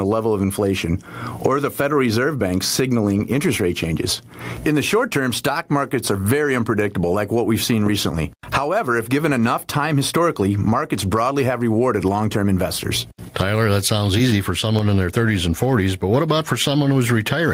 the level of inflation, or the Federal Reserve Bank signaling interest rate changes. In the short term, stock markets are very unpredictable, like what we've seen recently. However, if given enough time historically, markets broadly have rewarded long term investors. Tyler, that sounds easy for someone in their 30s and 40s, but what about for someone who's retiring?